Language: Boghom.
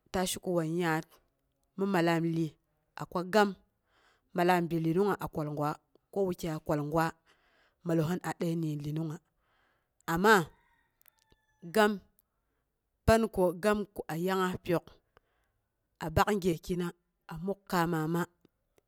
ta she konan yaat mi mallaam iye? A kwa gam mallam bi iyenongnga a kwagu ko wukayi kwagwaa mallisin a dəi yilginnuggangaa. Amma gam, pan ko gam, ko a yangnga pyok a bakgyeki a mur kaamamma